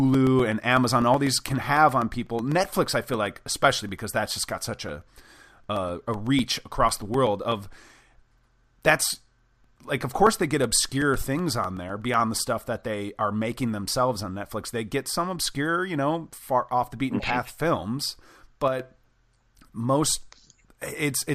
Hulu and Amazon all these can have on people. Netflix I feel like especially because that's just got such a a, a reach across the world of that's like of course they get obscure things on there beyond the stuff that they are making themselves on Netflix. They get some obscure, you know, far off the beaten path films, but most it's it's